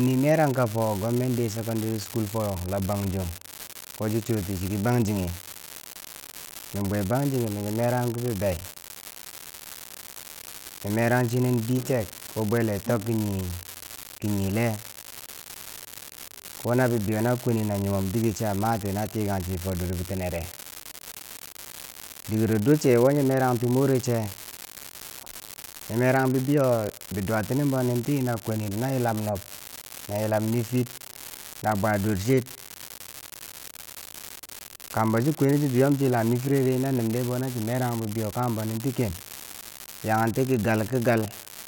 nii merangka fo Government Day Secondary for lo Bangjong wo chi chuwoti ki bangjinghe, min bwe bangjinghe miki meranghum kii bibei min merangchinen B- Tech wo bwele tok ki nye le wona bibeiyo na kwenung na yumum dike chiya mati na tiikenchiye fo dor bitinere, dikero duche wo nyen merankgti mureche. nye rang bibeiyo biduwartinin bo ninti na kweniri na yilam nob na yilam nifir na bwa dorcher, kambo chi kweni chi duyom chi yilam nifire ri na nimde bou na chi merang bi biyo kanghembo nen ti ken yakenti ki gall ki gall